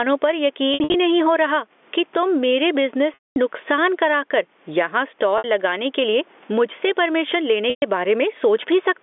कानों पर यकीन ही नहीं हो रहा कि तुम मेरे बिज़नेस नुकसान कराकर यहां स्टॉल लगाने के लिए मुझसे परमिशन लेने बारे में सोच भी सकते